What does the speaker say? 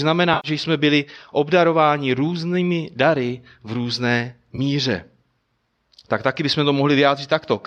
znamená, že jsme byli obdarováni různými dary v různé míře. Tak taky bychom to mohli vyjádřit takto.